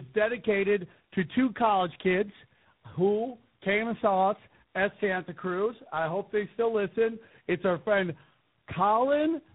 dedicated to two college kids who came and saw us at Santa Cruz. I hope they still listen. It's our friend Colin